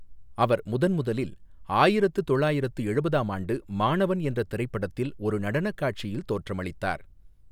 அவர் முதன் முதலில் ஆயிரத்து தொள்ளாயிரத்து எழுபதாம் ஆண்டு 'மாணவன்' என்ற திரைப்படத்தில் ஒரு நடனக் காட்சியில் தோற்றமளித்தார்.